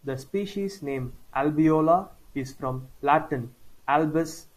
The species name "albeola" is from Latin "albus",